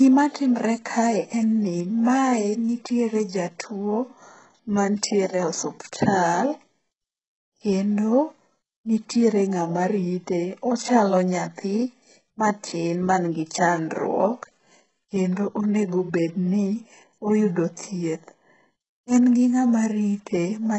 Gimatimre kae en ni mae nitiere jatuwo mantiere osuptal, kendo nitiere ng'ama rite. Ochalo nyathi matin manigi chandruok, kendo onego obed ni oyudo thieth. En gi ng'ama rite